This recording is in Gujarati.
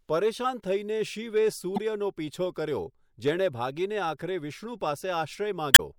પરેશાન થઇને શિવે સૂર્યનો પીછો કર્યો, જેણે ભાગીને આખરે વિષ્ણુ પાસે આશ્રય માગ્યો.